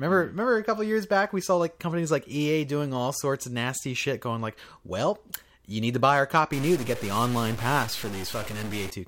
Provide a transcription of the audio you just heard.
Remember, mm-hmm. remember a couple years back, we saw like companies like EA doing all sorts of nasty shit, going like, "Well, you need to buy our copy new to get the online pass for these fucking NBA